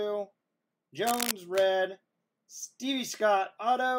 blue, Jones red, Stevie Scott auto,